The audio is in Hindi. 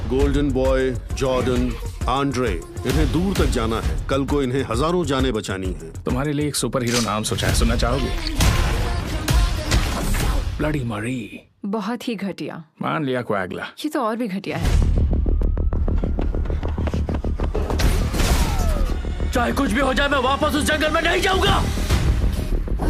गोल्डन बॉय जॉर्डन आंड्रे इन्हें दूर तक जाना है कल को इन्हें हजारों जाने बचानी है तुम्हारे लिए एक सुपर हीरो नाम सोचा है सुनना चाहोगे ब्लडी मरी बहुत ही घटिया मान लिया को अगला ये तो और भी घटिया है चाहे कुछ भी हो जाए मैं वापस उस जंगल में नहीं जाऊंगा